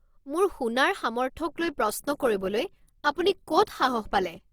মোৰ শুনাৰ সামৰ্থক লৈ প্ৰশ্ন কৰিবলৈ আপুনি ক'ত সাহস পালে?